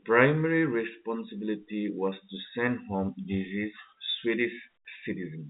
primarily responsibility was to send home deceased Swedish citizens.